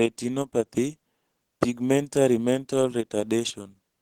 Retinopathy pigmentary mental retadation